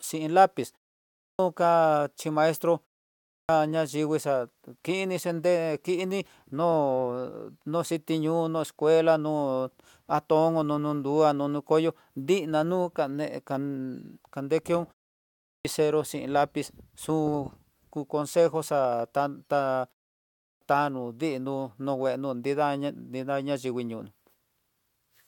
xhin lapiz konoka xhin maestro nayingui xa'á, kininde kini no no xhiti ñunu no escuela no atomo nó nonon nduá nono koyo, didnanu kané kandekió lapicero xhin lapiz, xu ku consejo xa tantá estaña no didno no ngueno nridaña nridaña yingui ñono.